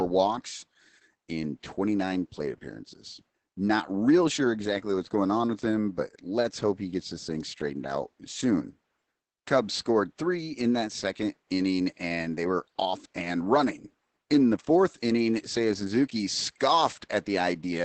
walks in 29 plate appearances. Not real sure exactly what's going on with him, but let's hope he gets this thing straightened out soon. Cubs scored three in that second inning, and they were off and running in the fourth inning, Seiya Suzuki scoffed at the idea